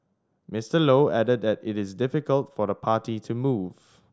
Mister Low added that it is difficult for the party to move